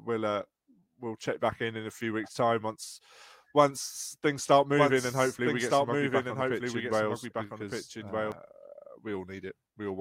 we'll uh, we'll check back in in a few weeks' time once once things start moving and hopefully we get some rugby back on the pitch in Wales because uh, we all need it, we all